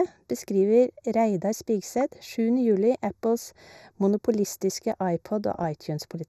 " beskriver Reidar Spigseth 7. juli Apples monopolistiske iPod- og iTunes-politikk.